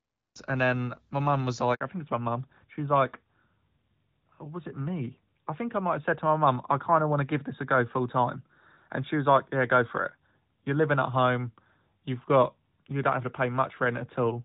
returns, and then my mum was like, I think it's my mum. She was like, oh, was it me? I think I might have said to my mum, I kind of want to give this a go full time, and she was like, Yeah, go for it. You're living at home, you've got you don't have to pay much rent at all,